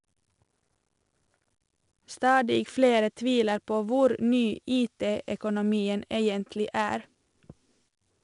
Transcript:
Stadig flere tviler på hvor "ny" IT-økonomien egentlig er.